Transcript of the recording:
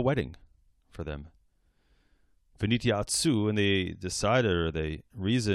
wedding for them? atsu, and they decided or they reasoned,